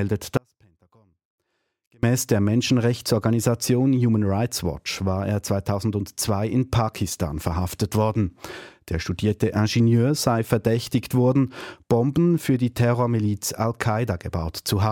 meldet Gemäß der Menschenrechtsorganisation Human Rights Watch war er 2002 in Pakistan verhaftet worden. Der studierte Ingenieur sei verdächtigt worden, Bomben für die Terrormiliz Al-Qaida gebaut zu